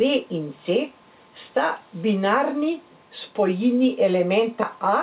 in C sta binarni spojini elementa A